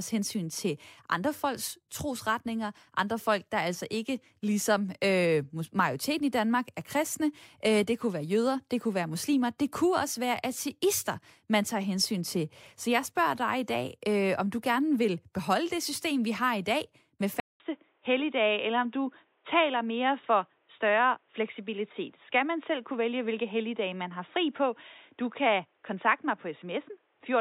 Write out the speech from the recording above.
også hensyn til andre folks trosretninger, andre folk, der altså ikke ligesom øh, majoriteten i Danmark er kristne. Øh, det kunne være jøder, det kunne være muslimer, det kunne også være ateister, man tager hensyn til. Så jeg spørger dig i dag, øh, om du gerne vil beholde det system, vi har i dag med faste helligdage, eller om du taler mere for større fleksibilitet. Skal man selv kunne vælge, hvilke helligdage man har fri på? Du kan kontakte mig på sms'en